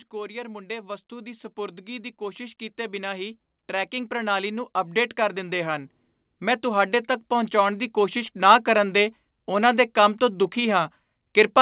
courier ਮੁੰਡੇ ਵਸਤੂ ਦੀ ਸਪੁਰਦਗੀ ਦੀ ਕੋਸ਼ਿਸ਼ ਕੀਤੇ ਬਿਨਾਂ ਹੀ ਟਰੈਕਿੰਗ ਪ੍ਰਣਾਲੀ ਨੂੰ ਅਪਡੇਟ ਕਰ ਦਿੰਦੇਹਨ ਮੈਂ ਤੁਹਾਡੇ ਤੱਕ ਪਹੁੰਚਾਉਣ ਦੀ ਕੋਸ਼ਿਸ਼ ਨਾ ਕਰਨ ਦੇ ਉਨ੍ਹਾਂ ਦੇ ਕੰਮ ਤੋਂ ਦੁੱਖੀ ਹਾਂ, ਕਿਰਪਾ